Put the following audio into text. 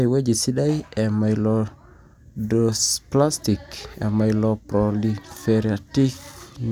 eweuji sidai e Myelodysplastic/myeloproliferative